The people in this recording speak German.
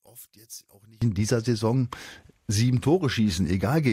oft jetzt auch nicht in dieser Saison sieben Tore schießen, egal gegen